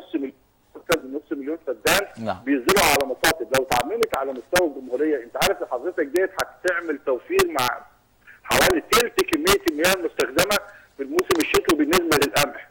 نص مليون نص مليون فدان نعم. بيزرعوا على مصاطب لو تعملت على مستوى الجمهوريه انت عارف حضرتك ديت هتعمل توفير مع حوالي ثلث كميه المياه المستخدمه في الموسم الشتوي بالنسبه للقمح